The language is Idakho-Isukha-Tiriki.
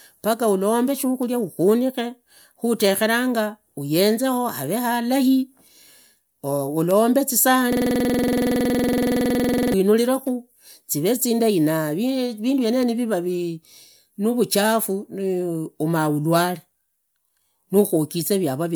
paka ulombe shikhuria ukhuninhe hutekheranga uhenzeho haree halai, ulombe zisaani ziwinunirakhu ziwezindai na vindu vyenero viva nuvuchafu umulwale, nukhuogiza